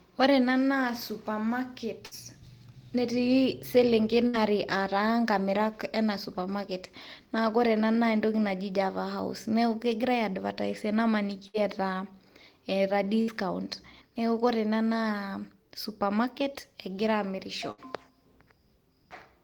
Ore ena naa supermarket, netii selenken are aata nkamirak ena supermarker naa kore ena naa entoki naji java house. Neeku kegira ai advertise enamaniki eeta discount. Neeku kore ena naa cs] supermarket egira aamirisho.